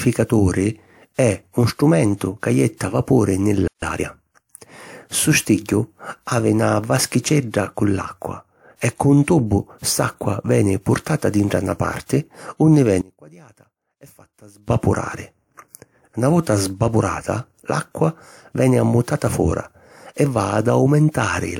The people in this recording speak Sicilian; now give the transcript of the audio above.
umidificaturi è un strumentu ca jetta vapuri nni l’aria. Ssu stìgghiu havi na vaschicedda cu l’acqua e cu un tubu ss'acqua veni purtata dintra na parti, unni veni quadiata e fatta sbapurari. Na vota sbapurata l’acqua, veni ammuttata fora e va ad aumentari